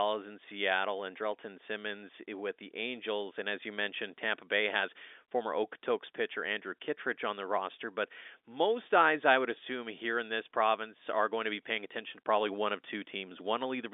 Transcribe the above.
in Seattle and Drelton Simmons with the Angels, and as you mentioned, Tampa Bay has former Okotoks pitcher Andrew Kittredge on the roster. But most eyes, I would assume, here in this province are going to be paying attention to probably one of two teams. One will either